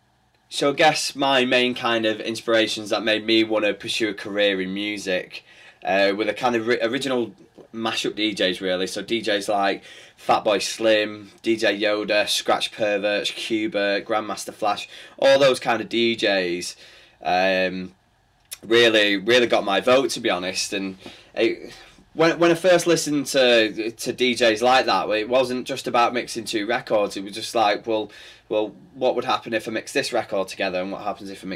So I guess my main kind of inspirations that made me want to pursue a career in music uh, with a kind of original mashup DJs really. So DJs like Fatboy Slim, DJ Yoda, Scratch Perverts, Qbert, Grandmaster Flash, all those kind of DJs. Um, really, really got my vote to be honest, and it when when I first listened to to DJs like that, it wasn't just about mixing two records. It was just like, well, well, what would happen if I mix this record together, and what happens if I